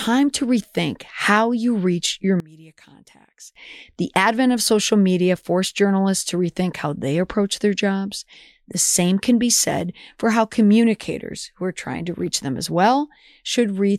time to rethink how you reach your media contacts. The advent of social media forced journalists to rethink how they approach their jobs. The same can be said for how communicators who are trying to reach them as well should